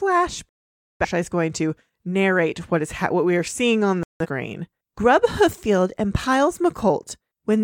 flashback, Fluttershy is going to narrate what is ha- what we are seeing on the screen. Grub Hooffield and Piles McColt, when